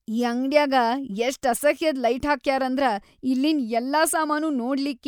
ಈ ಅಂಗ್ಡ್ಯಾಗ ಎಷ್ಟ್ ಅಸಹ್ಯದ್ ಲೈಟ್ಹಾಕ್ಯಾರಂದ್ರ ಇಲ್ಲಿನ್‌ ಯಲ್ಲಾ ಸಾಮಾನೂ ನೋಡ್ಲಿಕ್ಕಿ